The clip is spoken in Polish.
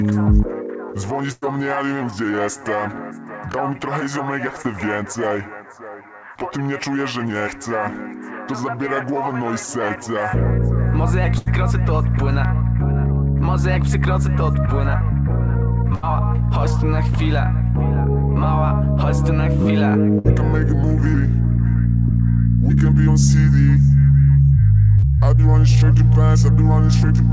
Dzwonisz do mnie, ale nie wiem gdzie jestem Dał mi trochę ziomek, ja chcę więcej Po tym nie czuję, że nie chcę To zabiera głowę, no i serce Może jak przykroczę to odpłynę Może jak przykroczę to odpłynę Mała, chodź tu na chwilę Mała, chodź tu na chwilę We can make a movie We can be on CD I be running straight to pass, I be running straight to